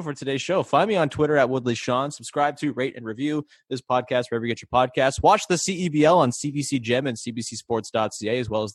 it for today's show. Find me on Twitter at Woodley Sean. Subscribe to, rate, and review this podcast wherever you get your podcasts. Watch the CEBL on CBC Gem and CBCSports.ca as well as